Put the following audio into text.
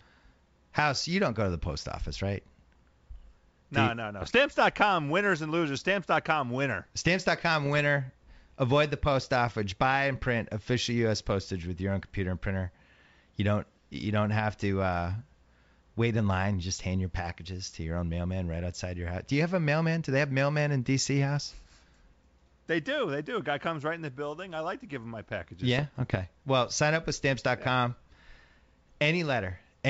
House, you don't go to the post office, right? no, you? no, no. Stamps.com winners and losers. Stamps.com winner. Stamps.com winner. Avoid the post office. Buy and print official U.S. postage with your own computer and printer. You don't you don't have to uh, wait in line. just hand your packages to your own mailman right outside your house. Do you have a mailman? Do they have mailman in D.C. House? They do. They do. A guy comes right in the building. I like to give him my packages. Yeah. Okay. Well, sign up with stamps.com. Any letter,